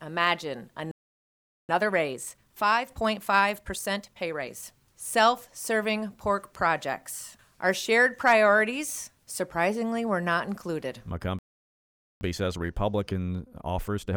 Imagine another raise 5.5% pay raise, self serving pork projects. Our shared priorities surprisingly were not included. McCombie says Republican offers to